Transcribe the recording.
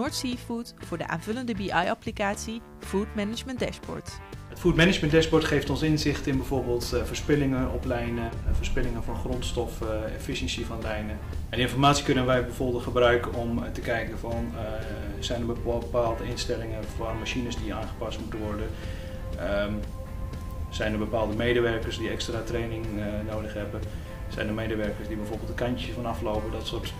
Noord Seafood voor de aanvullende BI-applicatie Food Management Dashboard. Het Food Management Dashboard geeft ons inzicht in bijvoorbeeld eh, verspillingen op lijnen, eh, verspillingen van grondstoffen, eh, efficiëntie van lijnen. En die informatie kunnen wij bijvoorbeeld gebruiken om te kijken van zijn er bepaalde instellingen van machines die aangepast moeten worden. Ehm, zijn er bepaalde medewerkers die extra training nodig hebben zijn de medewerkers die bijvoorbeeld de kantjes van aflopen. Dat soort